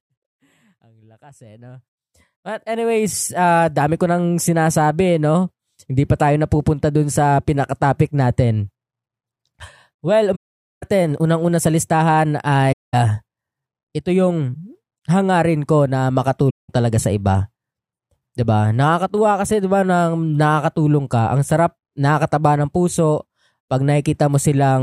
Ang lakas eh, no? But anyways, uh, dami ko nang sinasabi, no? Hindi pa tayo napupunta dun sa pinaka-topic natin. Well, natin. Unang-una sa listahan ay uh, ito yung hangarin ko na makatulong talaga sa iba. 'Di ba? Nakakatuwa kasi 'di ba nang nakakatulong ka. Ang sarap, nakakataba ng puso pag nakikita mo silang